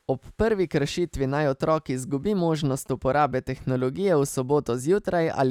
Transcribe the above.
Ob prvi kršitvi naj otrok izgubi možnost uporabe tehnologije v soboto zjutraj ali